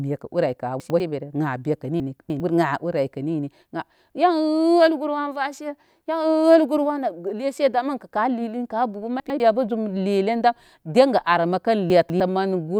bekə ur aykə a wosimirə bekə ninnə en wəl guru an vəse en wəl guru wan an lese dam kə a lilin kə bu bun may piya bə zum lelen dengə ar mə kən letə, mən gur